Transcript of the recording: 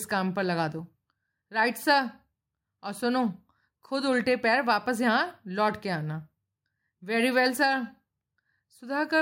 इस काम पर लगा दो राइट सर और सुनो खुद उल्टे पैर वापस यहाँ लौट के आना वेरी वेल सर सुधाकर